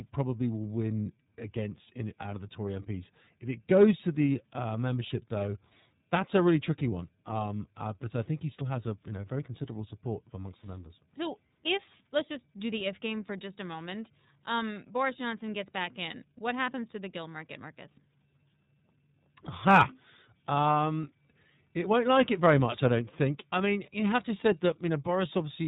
probably will win against in out of the Tory MPs. If it goes to the membership, though, that's a really tricky one, um, uh, but I think he still has a you know very considerable support amongst the members. So if let's just do the if game for just a moment, um, Boris Johnson gets back in. What happens to the gilt market, Marcus? Ha. Um, it won't like it very much, I don't think. I mean, you have to said that you know Boris obviously